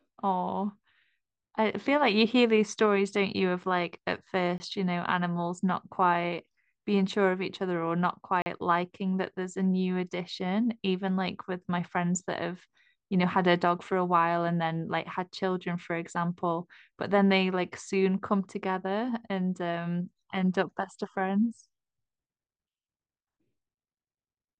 Oh, I feel like you hear these stories, don't you, of like at first, you know, animals not quite being sure of each other or not quite liking that there's a new addition. Even like with my friends that have, you know, had a dog for a while and then like had children, for example, but then they like soon come together and um end up best of friends.